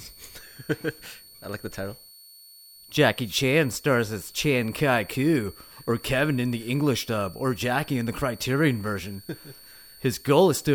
I like the title. Jackie Chan stars as Chan Kai Ku, or Kevin in the English dub, or Jackie in the Criterion version. His goal is to